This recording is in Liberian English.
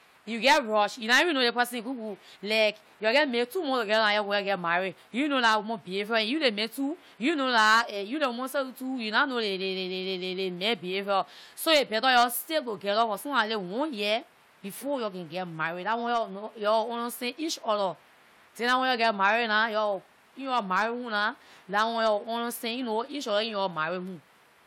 You jeh rush, you nah know the person good good. Like yor jeh make two months together nah yor go and get marry; you know dah woman behavior and you ley man too, you know dah you ley woman seh too too, you nah know ley ley ley- ley man behavior. So aay better yor stay together for some kinda ley one year, before yor can get marry. Dah one yor will know- yor will understand each other, then wen yor geh marry nah yor will- in yor marry home nah, dah one yor will understand ehn you knw each other in yor marry home.